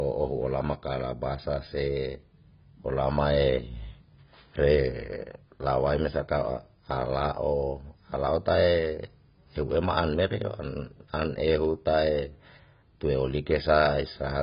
ohu ohu olama kalabasa se olama e re lawae me saka ala o ala o tae eu ema an mere yo an ehu tae tueo likesa istratlena